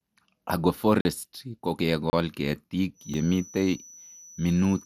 Agroforestry ko kekol ketik yemitei minutik